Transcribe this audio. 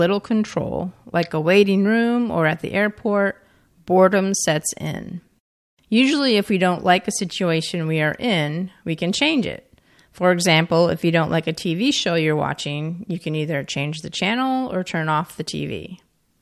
little control, like a waiting room or at the airport, boredom sets in. Usually, if we don't like a situation we are in, we can change it. For example, if you don't like a TV show you're watching, you can either change the channel or turn off the TV.